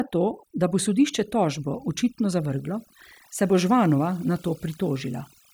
to, da bo sodišče tožbo očitno zavrglo, se bo Žvanova na to pritožila.